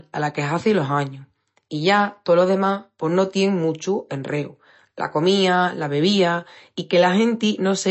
ala que hazi los añus. I ya tolo demás pos no tien muchu enreu, la comía, la bebía. I que la genti no sea